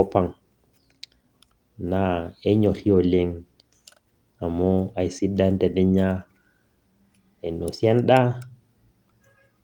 ang. Naa kenyorri oleng amu aisidan teninya ainosie endaa,